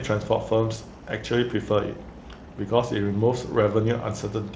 transport firms actually prefer IT because IT removes revenue uncertainty